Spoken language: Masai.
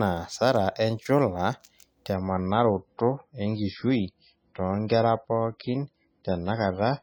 anaaahasara enchula temanaroto enkishui toonkera pooikin tenakata